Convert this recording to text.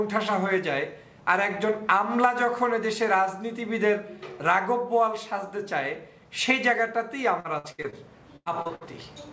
কোণঠাসা হয়ে যায় আর একজন আমলা যখন এদেশে রাজনীতিবিদের রাগব্যাল সাজতে চায় সেই জায়গাটাতেই আমার আজকের আপত্তি